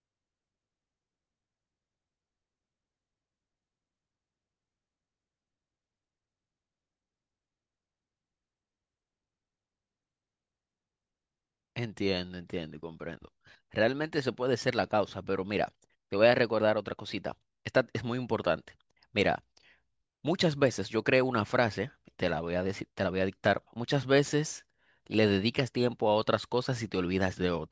Entiendo, entiendo y comprendo. Realmente eso puede ser la causa, pero mira, te voy a recordar otra cosita. Esta es muy importante. Mira, Muchas veces yo creo una frase, te la voy a decir, te la voy a dictar. Muchas veces le dedicas tiempo a otras cosas y te olvidas de